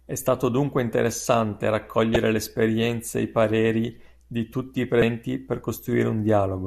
E' stato dunque interessante raccogliere le esperienze e i pareri di tutti i presenti per costruire un dialogo.